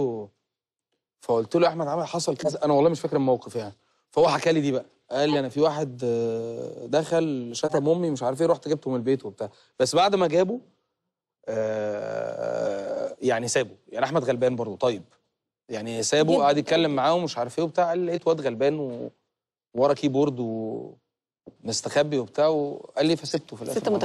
و... فقلت له يا احمد عمل حصل كذا انا والله مش فاكر الموقف يعني فهو حكى لي دي بقى قال لي انا في واحد آه، دخل شتم امي مش عارف ايه رحت جبته من البيت وبتاع بس بعد ما جابه آه، يعني سابه يعني احمد غلبان برضه طيب يعني سابه قعد يتكلم معاه ومش عارف ايه وبتاع لقيت واد غلبان و... ورا كيبورد و... مستخبي وبتاع وقال لي فسبته في الاخر انت